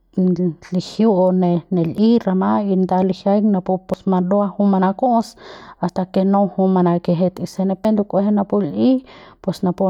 li'jiu'u ne ne l'i rama y nda lijiaiñ napu pus madua jui manaku'us hasta ke no jui manakejet y si ni pe ndukuejet napu l'i pus napu